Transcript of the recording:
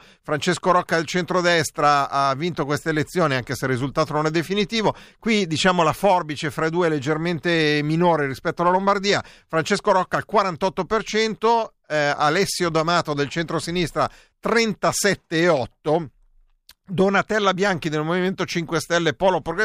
Francesco Rocca del centrodestra ha vinto questa elezione, anche se il risultato non è definitivo. Qui diciamo la forbice fra i due è leggermente minore rispetto alla Lombardia. Francesco Rocca al 48%, eh, Alessio D'Amato del centro-sinistra 37,8%. Donatella Bianchi del Movimento 5 Stelle Polo